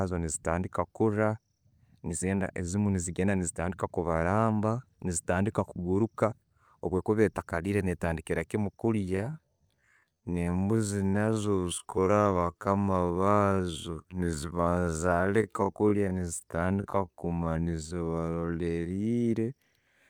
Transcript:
baazo, zitandika kura, ezinmi ne'zitandika kubaramba, zitandika kuhuruka. Obwekuba etakarire ne'tandikira kiimu kulya ne'embuuzi naazo bwezikurora bakama baazo, nezileka kulya neziguma zibarorilire.